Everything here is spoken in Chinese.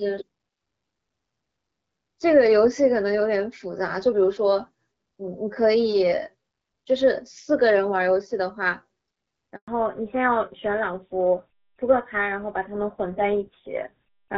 这个游戏可能有点复杂，就比如说，你你可以就是四个人玩游戏的话，然后你先要选两副扑克牌，然后把它们混在一起，然